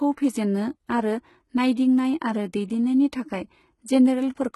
फेजेनो आरो नायदिंनाय आरो दैदेननायनि थाखाय जेनेरेलफोरखौ